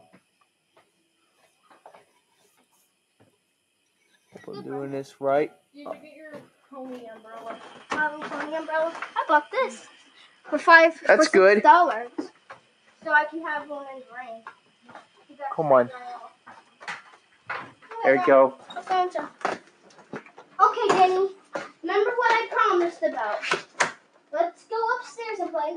Hope I'm doing this right. Did you get your pony umbrella? My pony umbrella? I bought this for five. That's for good. Dollars. So I can have one in the rain. Come on. There we go. just about. Let's go upstairs and play in